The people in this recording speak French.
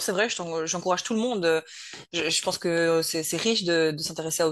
c'est vrai. je t'en- J'encourage tout le monde. Je, je pense que c'est c'est riche de, de s'intéresser à